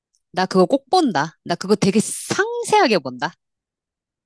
나 그거 꼭 본다. 나 그거 되게 상세하게 본다.